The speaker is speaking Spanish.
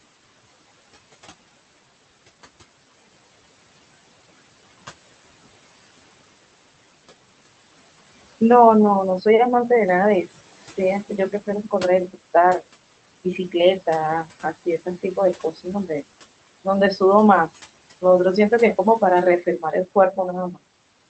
No, no, no soy amante de nada de eso. Sí, Yo prefiero correr, trotar, bicicleta, así, ese tipo de cosas donde, donde sudo más. Lo otro siento que es como para reafirmar el cuerpo nada más.